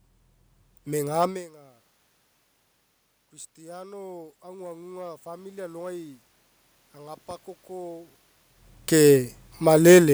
megamega christiano aguaguga famili alogai aga pakoko ke malele,